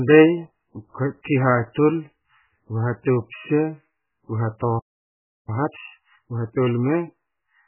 Mandei, kuihatol, hatopsa, hatohats, hatolma,